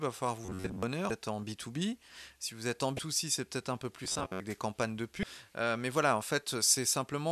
il va falloir vous lever de bonne heure êtes en B2B. Si vous êtes en B2C, c'est peut-être un peu plus simple avec des campagnes de pub. Euh, mais voilà, en fait, c'est simplement,